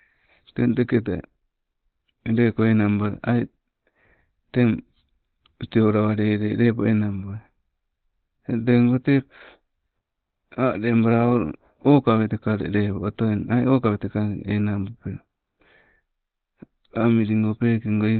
Teng teketa, leko aii, te olowalele lepo enangbuaii, eng tegote aleba okaweteka le lelu otain ai okaweteka enang bupe amiligo peke go